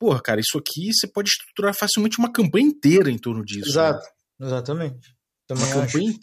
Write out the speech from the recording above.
Porra, cara, isso aqui você pode estruturar facilmente uma campanha inteira em torno disso. Né? Exato, né? exatamente. Também uma acho. campanha